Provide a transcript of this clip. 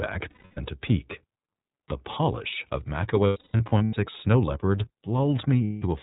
comeback to peak. The polish of macOS 10.6 Snow Leopard lulled me into a